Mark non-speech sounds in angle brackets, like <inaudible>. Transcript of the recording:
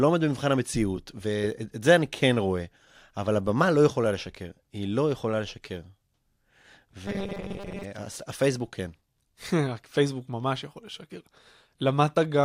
לא עומד במבחן המציאות, ואת זה אני כן רואה, אבל הבמה לא יכולה לשקר, היא לא יכולה לשקר. והפייסבוק כן. <laughs> רק פייסבוק ממש יכול לשקר. למדת